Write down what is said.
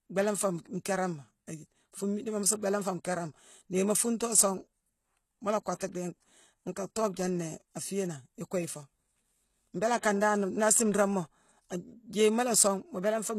bhéélangh foo nkéérama ayiide, fuu mmiidima mu suu bhéélangh foo nkéérama, niirma fuuntoo song mu la kottu dhii nka thookhma jéé nnéé afiiyé nangh, ikuuyi foo. Mbéélé akan danane naa asiimra moo, a jééye moo la song mu béélang foo